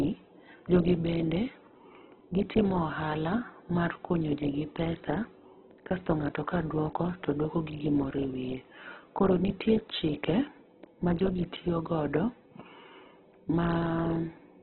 jogi bende gitimo ohala mar konyo ji gi pesa kasto ng'ato kaduoko to duoko gi gimoro ewiye. Koro nitie chike majogi tiyo godo ma